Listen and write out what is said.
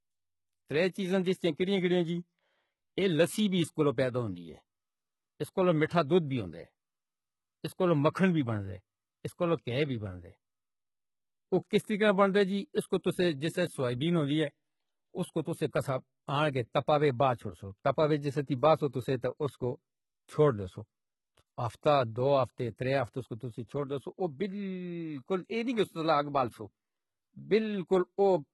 تیرے چینل دی تو اِتنی کڑی جی لسی اِسکو پیدا ہوندی ہے۔ اِسکو میٹھا دودھ وی ہُندا ہے اِسکو مکھن وی بندا ہے اِسکو لو ایہ وی بندے نیں۔ ایہ کس طرحیں توں بندے ہے جِسکو تُسے جیسے سویابین ہو رہی ہے اُسکو تُسے کسا کے تَپ وچ چھوڑ دو۔ تَپ وچ جیسے وی بات تو اُسکو چھوڑ دو۔ ہفتہ دو ہفتے تن ہفتے کو تُسے چھوڑ دو۔ او بالکل اِنہیں دے اگے بال ہی سن۔ بالکل او۔